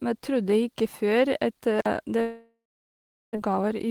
me Trodde ikke før at det oppgaver